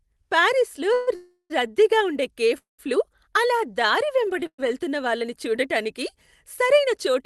పారిస్లో రద్దీగా ఉండే కేఫ్లు అలా దారి వెంబడి వెళ్తున్న వాళ్ళని చూడటానికి సరైన చోటుగా